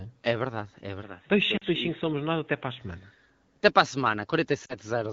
é? É verdade, é verdade. 2725 isso... somos nós até para a semana. Até para a semana, 4700.